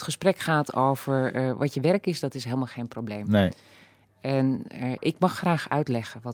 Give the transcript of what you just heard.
gesprek gaat over eh, wat je werk is, dat is helemaal geen probleem. Nee. En eh, ik mag graag uitleggen wat